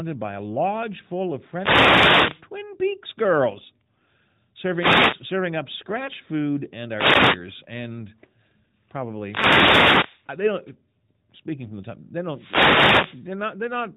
by a lodge full of friendly and attentive Twin Peaks girls, serving to serving up scratch food and our beers, and probably uh, they don't. Speaking from the top, they don't. It's not like they're not. They're not